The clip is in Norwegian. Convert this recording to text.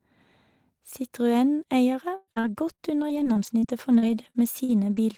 Citroën- eiere er godt under gjennomsnittet fornøyd med sine